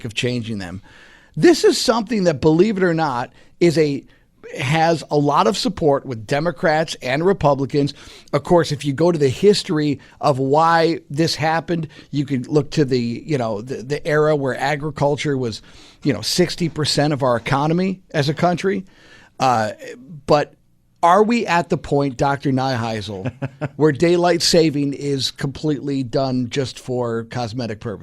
of changing them. This is something that, believe it or not, is a has a lot of support with Democrats and Republicans. Of course, if you go to the history of why this happened, you could look to the you know the, the era where agriculture was you know sixty percent of our economy as a country. Uh, but are we at the point, Dr. Neiheisel, where daylight saving is completely done just for cosmetic